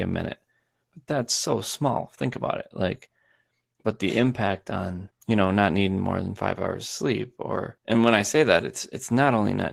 a minute. But that's so small. Think about it. Like, but the impact on you know not needing more than five hours sleep, or and when I say that, it's it's not only not